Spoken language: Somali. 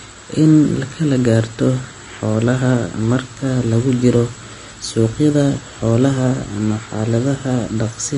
in la kala garto xoolaha marka lagu jiro suuqyada xoolaha ama xaaladaha daaqsin